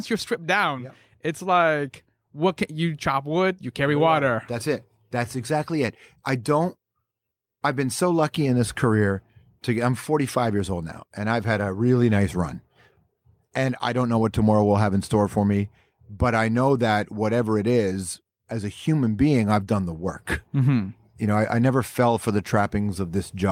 you're stripped down, it's like what can you chop wood, you carry water. That's it. That's exactly it. I don't I've been so lucky in this career to I'm 45 years old now and I've had a really nice run. And I don't know what tomorrow will have in store for me, but I know that whatever it is, as a human being, I've done the work. Mm-hmm. You know, I, I never fell for the trappings of this